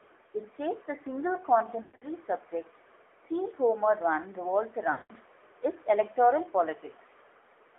It says the "single contemporary subject" "See Homer Run" revolves around is "electoral politics".